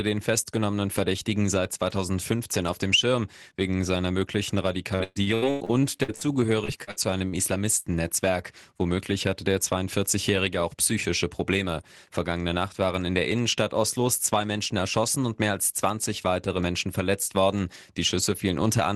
den festgenommenen Verdächtigen seit 2015 auf dem Schirm, wegen seiner möglichen Radikalisierung und der Zugehörigkeit zu einem Islamistennetzwerk. Womöglich hatte der 42-Jährige auch psychische Probleme. Vergangene Nacht waren in der Innenstadt Oslos zwei Menschen erschossen und mehr als 20 weitere Menschen verletzt worden. Die Schüsse fielen unter